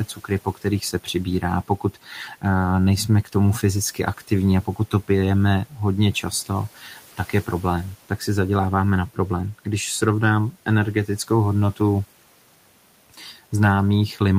cukry, po kterých se přibírá. Pokud eh, nejsme k tomu fyzicky aktivní a pokud to pijeme hodně často, tak je problém. Tak si zaděláváme na problém. Když srovnám energetickou hodnotu známých